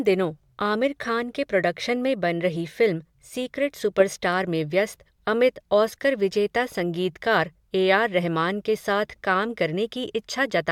दिनों, आमिर खान के प्रोडक्शन में बन रही फ़िल्म, सीक्रेट सुपरस्टार में व्यस्त, अमित, ऑस्कर विजेता संगीतकार ए आर रहमान के साथ काम करने की इच्छा